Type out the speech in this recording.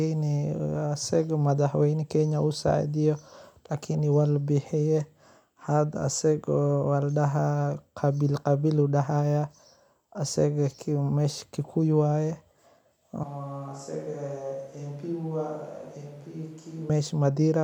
asiga madax weyna Kenya uu saaideyo lakini waa la bixiiye hadda asigo qabilqabil daahayo asiga mesha Kikuyu waye asiga MP kii mesha Madiira